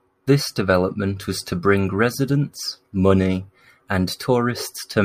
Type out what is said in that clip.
This development was to bring residents, money, and tourists to